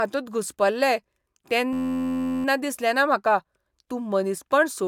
हातूंत घुस्पल्ले तेन्ना दिसलें ना म्हाका तूं मनीसपण